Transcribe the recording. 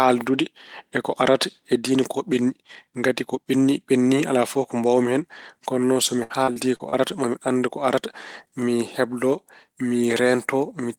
haaldude e ko arata e diine ko ɓenni. Ngati ko ɓenni ɓennii, alaa fof ko mbaaw-mi hen. Kono noon so mi haaldii ko arata maa mi anndu ko arata. Mi heblo. Mi reento. Mi